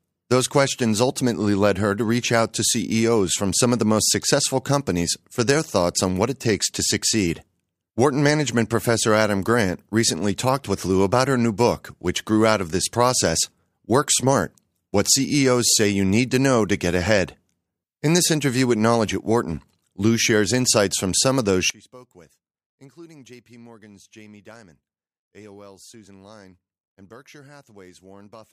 Those questions ultimately led her to reach out to CEOs from some of the most successful companies for their thoughts on what it takes to succeed. Wharton Management Professor Adam Grant recently talked with Liu about her new book, which grew out of this process Work Smart What CEOs Say You Need to Know to Get Ahead. In this interview with Knowledge at Wharton, Liu shares insights from some of those she spoke with, including JP Morgan's Jamie Dimon, AOL's Susan Lyne, and Berkshire Hathaway's Warren Buffett.